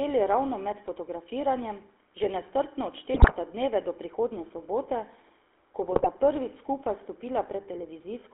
ujeli ravno med fotografiranjem, že nestrpno odštevata dneve do prihodnje sobote, ko bosta prvič skupaj stopila pred televizijsko